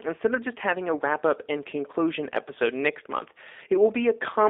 instead of just having a wrap up and conclusion episode next month, it will be a combo